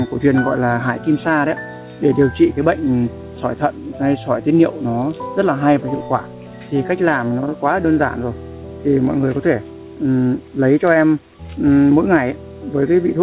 cổ truyền gọi là hải kim sa đấy để điều trị cái bệnh sỏi thận hay sỏi tiết niệu nó rất là hay và hiệu quả thì cách làm nó quá đơn giản rồi thì mọi người có thể Ừ, lấy cho em ừ, mỗi ngày với cái vị thuốc